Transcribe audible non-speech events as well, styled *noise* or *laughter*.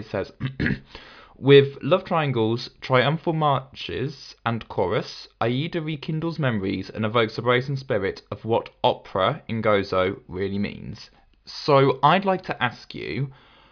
It says, *clears throat* With love triangles, triumphal marches, and chorus, Aida rekindles memories and evokes a brazen spirit of what opera in Gozo really means. So I'd like to ask you,